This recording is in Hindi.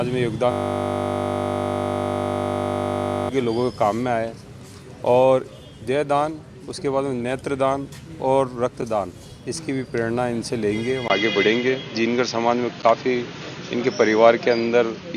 में योगदान के लोगों के काम में आए और देहदान उसके बाद में नेत्रदान और रक्तदान इसकी भी प्रेरणा इनसे लेंगे हम आगे बढ़ेंगे जीनगर समाज में काफ़ी इनके परिवार के अंदर